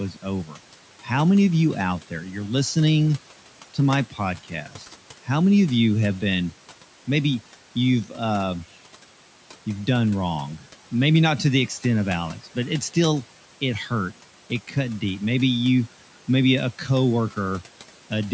was over. How many of you out there, you're listening to my podcast? How many of you have been, maybe you've, uh, you've done wrong. Maybe not to the extent of Alec's, but it still it hurt. It cut deep. Maybe you, maybe a coworker uh, did